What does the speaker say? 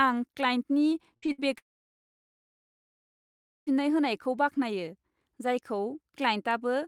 आं क्लाइन्टनि फिडबेकाव फिन्नाय होनायखौ बाख्नायो, जायखौ क्लाइन्टआबो